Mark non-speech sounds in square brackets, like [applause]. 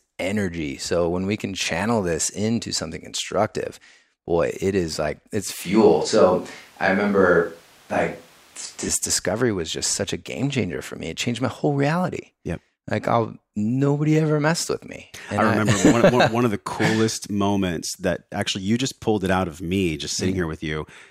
energy. So when we can channel this into something constructive, boy, it is like it's fuel. So I remember like this discovery was just such a game changer for me. It changed my whole reality. Yep. Like I'll nobody ever messed with me. And I remember I, [laughs] one, one, of the coolest moments that actually you just pulled it out of me, just sitting mm-hmm. here with you.